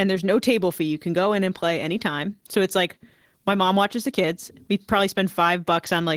and there's no table fee. You can go in and play anytime. So it's like my mom watches the kids. We probably spend five bucks on like